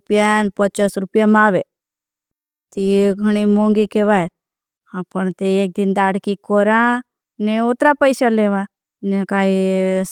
रुपिया और पच्चास रुपिया मावे ती गणी मौंगी। केवा है आपने ते एक दिन दाड़ की कोरा ने उत्रा पईशा लेवा। ने काई